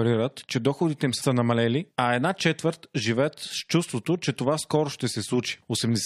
декларират, че доходите им са намалели, а една четвърт живеят с чувството, че това скоро ще се случи.